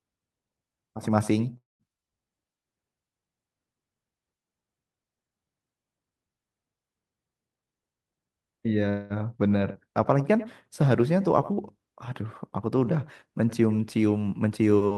masing-masing Iya, benar. Apalagi kan seharusnya tuh aku, aduh, aku tuh udah mencium-cium, mencium